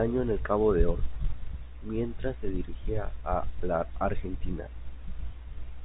año en el Cabo de Hornos, mientras se dirigía a la Argentina.